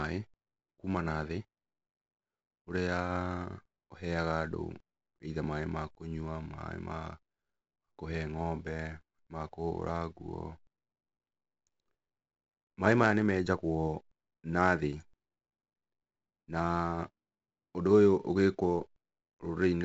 maĩ kuma nathĩ ũrĩa ũheaga andũ either maĩ ma kũnyua, maĩ ma kũhe ng'ombe, ma kũhũra nguo. Maĩ maya nĩmenjagũo nathĩ, naa ũndũ ũyũ ũgĩkwo rũrĩrĩ-inĩ